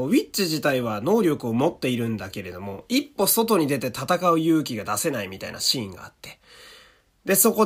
ウィッチ自体は能力を持っているんだけれども、一歩外に出て戦う勇気が出せないみたいなシーンがあって。で、そこ